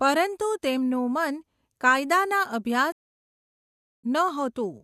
પરંતુ તેમનું મન કાયદાના અભ્યાસમાં નહોતું.